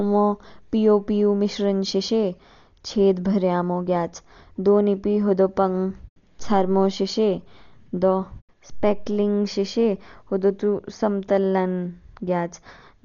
कुमो P O पीउं मिश्रण शेशे छेद बरयामो गयाच। दो नीपी होदो पंग छार्मो शेशे दो सपेकलिंग शेशे होदो तु समतल लान गयाच।